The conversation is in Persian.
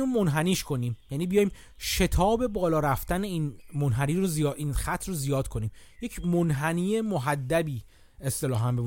منحنیش کنیم یعنی بیایم شتاب بالا رفتن این منحنی رو زیاد این خط رو زیاد کنیم یک منحنی محدبی اصطلاحا به